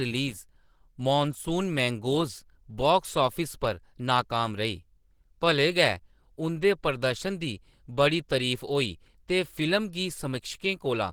release, Monsoon Mangoes, box office पर नाकाम रेही, भले गै उंʼदे प्रदर्शन दी बड़ी तरीफ होई ते फिल्म गी समीक्षकें कोला